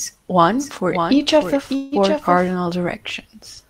one for each of the four cardinal directions.